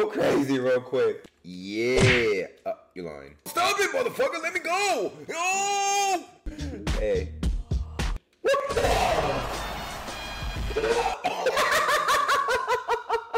crazy real quick. Yeah. Uh, you're lying. Stop it, motherfucker. Let me go. No. Hey. What oh